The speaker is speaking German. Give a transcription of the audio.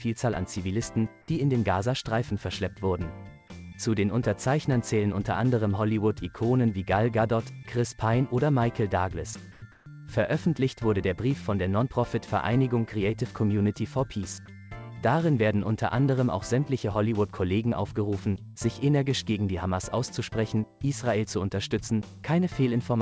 Vielzahl an Zivilisten, die in den Gaza-Streifen verschleppt wurden. Zu den Unterzeichnern zählen unter anderem Hollywood-Ikonen wie Gal Gadot, Chris Pine oder Michael Douglas. Veröffentlicht wurde der Brief von der Non-Profit-Vereinigung Creative Community for Peace. Darin werden unter anderem auch sämtliche Hollywood-Kollegen aufgerufen, sich energisch gegen die Hamas auszusprechen, Israel zu unterstützen, keine Fehlinformationen